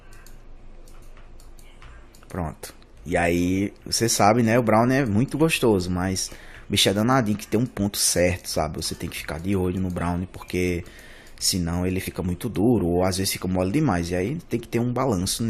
Pronto. E aí, você sabe, né? O Brown é muito gostoso, mas o bicho é danadinho que tem um ponto certo, sabe? Você tem que ficar de olho no Brown, porque senão ele fica muito duro, ou às vezes fica mole demais. E aí tem que ter um balanço